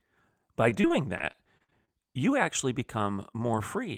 By doing that, you actually become more free.